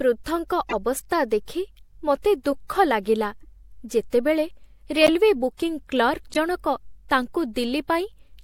ବୃଦ୍ଧଙ୍କ ଅବସ୍ଥା ଦେଖି ମୋତେ ଦୁଃଖ ଲାଗିଲା ଯେତେବେଳେ ରେଲୱେ ବୁକିଂ କ୍ଲର୍କ ଜଣକ ତାଙ୍କୁ ଦିଲ୍ଲୀ ପାଇଁ